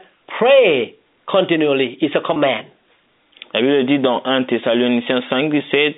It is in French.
pray continually is a command. La Bible dit dans 1 Thessaloniciens 5:17